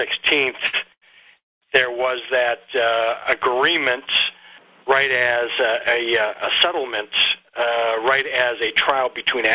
16th, there was that uh, agreement right as a, a, uh, a settlement, uh, right as a trial between